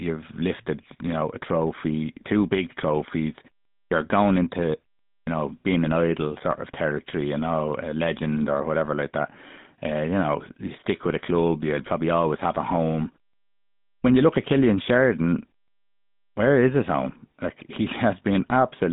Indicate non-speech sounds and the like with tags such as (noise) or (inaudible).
you've lifted, you know, a trophy, two big trophies. You're going into, you know, being an idol sort of territory, you know, a legend or whatever like that. Uh, you know, you stick with a club, you'll probably always have a home. When you look at Cillian Sheridan, where is his home? Like he (laughs) has been